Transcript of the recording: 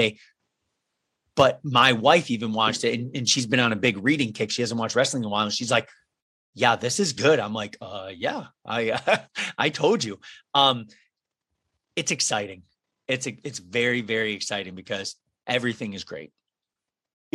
But my wife even watched it, and, and she's been on a big reading kick. She hasn't watched wrestling in a while, and she's like, "Yeah, this is good." I'm like, uh, "Yeah, I I told you." Um, it's exciting. It's it's very very exciting because everything is great. You